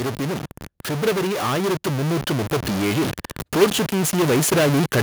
இருப்பினும், ஃபிப்ரவரி ஆயிரத்து ஐநூற்று முப்பத்து ஏழில், போர்ச்சுகீசிய வைஸ்ராயைக்